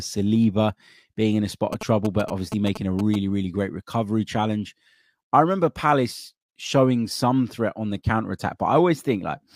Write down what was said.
Saliba being in a spot of trouble, but obviously making a really, really great recovery challenge. I remember Palace showing some threat on the counter attack, but I always think like